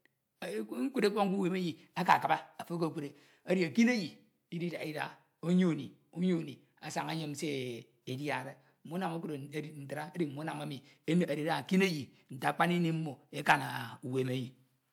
Ikud ejuọn̄ ke uwemeyi akakiba ofo ekekud e, edi ekineyi ididaha tids onyoni onyoni asan̄a eyem se ediade mme unam okro ntra edi mme unam encherede eda ekineyi nte akpan ini mmo akan uwemeyi.